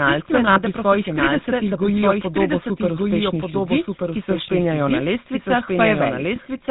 Pritisk na mlade profesionalce, da pri svojih tridesetih gojijo podobo superuspešnih ljudi, ki se vzpenjajo na lestvicah, pa je velik.